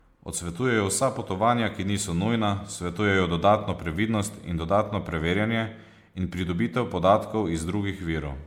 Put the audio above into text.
Odsvetujejo vsa potovanja, ki niso nujna, svetujejo dodatno previdnost in dodatno preverjanje in pridobitev podatkov iz drugih virov.